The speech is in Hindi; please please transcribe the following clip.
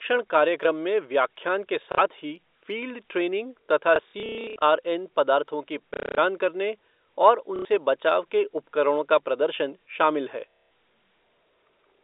कार्यक्रम में व्याख्यान के साथ ही फील्ड ट्रेनिंग तथा सीबीआरएन पदार्थों की पहचान करने और उनसे बचाव के उपकरणों का प्रदर्शन शामिल है।